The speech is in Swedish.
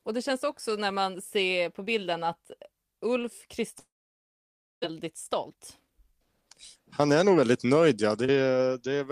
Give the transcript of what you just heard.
Och det känns också när man ser på bilden att Ulf Kristersson väldigt stolt. Han är nog väldigt nöjd, ja. Det, det är